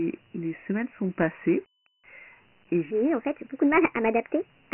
les semaines sont passées, et j'ai eu en fait beaucoup de mal à m'adapter